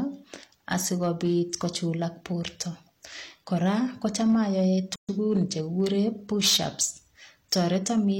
asikopit kochulak borta. Kora kocham ayoe tukun chekigure pushups, toreto